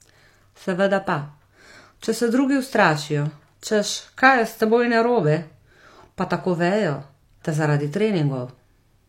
Seveda pa, če se drugi ustrašijo, češ kaj je s teboj narobe, pa tako vejo, da zaradi treningov.